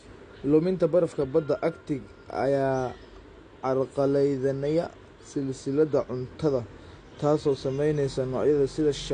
Luminta barafka badda Arctic ayaa carqaladeynaya silsiladda cuntada, taas oo saameynaysa noocyada sida